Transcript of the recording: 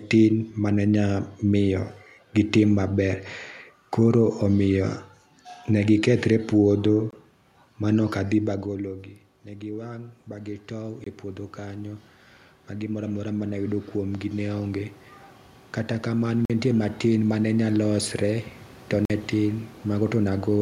tin mane nya miyo gitii maber koro omiyo ne gikethre e puodho ma ok nadhi magoglogi , negi wang magitow e puodho kanyo ma gimoro amora mayudo kuom gi kanyo ne onge. Kata kamano nitie matin man enya losre to ne tin, mago to ne agolo